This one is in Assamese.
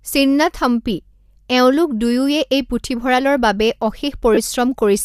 চিন্নাথম্পী, এওঁলোক দুয়োয়ে এই পুথিভঁৰালৰ বাবে অশেষ পৰিশ্ৰম কৰিছে।